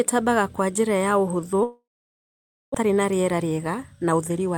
itambaga kwa njira ya ũhũthũ gũtarĩ na rĩera rĩega na ũtheri wa